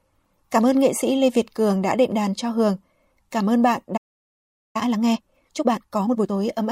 Cảm ơn nghệ sĩ Lê Việt Cường đã đệm đàn cho Hường. Cảm ơn bạn đã lắng nghe. Chúc bạn có một buổi tối ấm